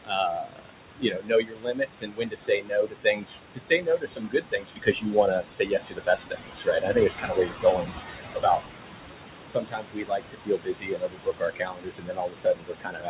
Uh, you know, know your limits and when to say no to things, to say no to some good things because you want to say yes to the best things, right? I think it's kind of where you're going about sometimes we like to feel busy and overbook our calendars and then all of a sudden we're kind of out of